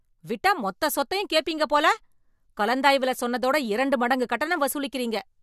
விட்டா மொத்த சொத்தையும் கேப்பீங்க போல, கலந்தாய்வுல சொன்னதோட இரண்டு மடங்கு கட்டணம் வசூலிக்கிறீங்க.